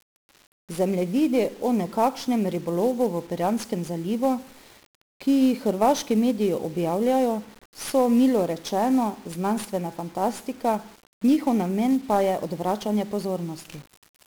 Zemljevidi o nekakšnem ribolovu v Piranskem zalivu, ki jih hrvaški mediji objavljajo, so, milo rečeno, znanstvena fantastika, njihov namen pa je odvračanje pozornosti.